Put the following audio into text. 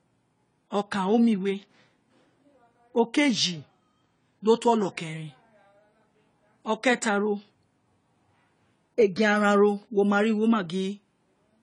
okan o ma lioe, okeeyi di o to onokeren okei taro egin ara ro wo ma ri wo ma gin